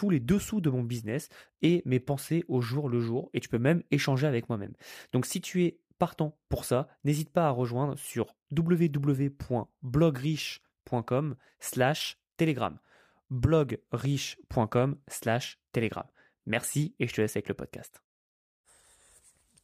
tous les dessous de mon business et mes pensées au jour le jour et tu peux même échanger avec moi-même. Donc si tu es Partons pour ça, n'hésite pas à rejoindre sur www.blogriche.com slash telegram. blogriche.com slash telegram. Merci et je te laisse avec le podcast.